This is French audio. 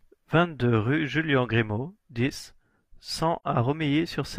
vingt-deux rue Julian Grimau, dix, cent à Romilly-sur-Seine